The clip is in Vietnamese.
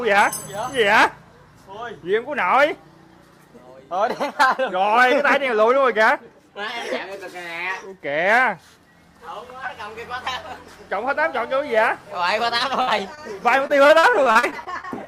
vậy hả dạ. gì vậy gì em có nội rồi rồi cái tay này lụi luôn rồi kìa kìa trọng hết tám chọn vô gì vậy? Rồi, qua tám rồi. Vai tiêu hết tám rồi